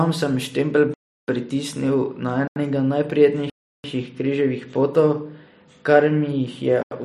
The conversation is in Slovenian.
sem štempelj pritisnil na enega najprijetnejših križevih potov, kar mi jih je